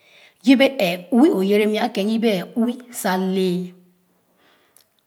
yebe ɛɛ uwii sa lɛ